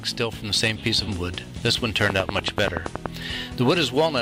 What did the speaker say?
still from the same piece of limb wood. This one turned out much better. The wood is walnut